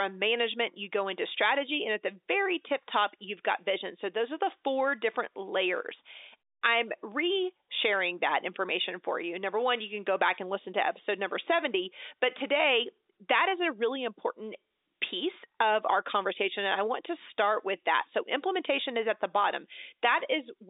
From management, you go into strategy. And at the very tip top, you've got vision. So those are the four different layers. I'm re sharing that information for you. Number one, you can go back and listen to episode number 70. But today, that is a really important piece of our conversation. And I want to start with that. So, implementation is at the bottom. That is